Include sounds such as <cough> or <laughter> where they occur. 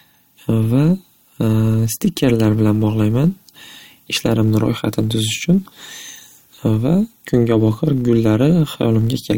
<hesitation> va <hesitation> stikerlar bilan bog'layman ishlarimni ro'yhatini tuzish uchun va kungaboqar gullari hayolimga